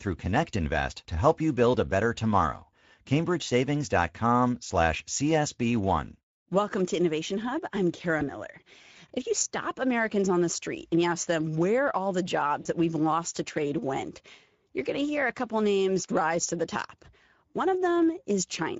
through Connect Invest to help you build a better tomorrow. CambridgeSavings.com/csb1. Welcome to Innovation Hub. I'm Kara Miller. If you stop Americans on the street and you ask them where all the jobs that we've lost to trade went, you're going to hear a couple names rise to the top. One of them is China